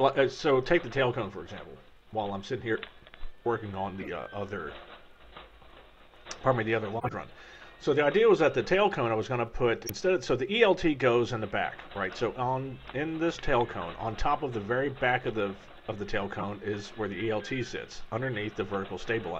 uh, so take the tail cone, for example, while I'm sitting here working on the uh, other, pardon me, the other launch run. So the idea was that the tail cone I was going to put instead of, so the ELT goes in the back, right? So on in this tail cone, on top of the very back of the of the tail cone is where the ELT sits, underneath the vertical stabilizer,